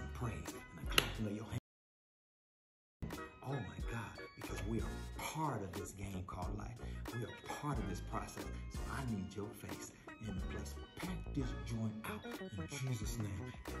some praise and a clapping of your hands of all we are part of this game called life. We are part of this process. So I need your face in the place. Pack this joint out in Jesus' name. And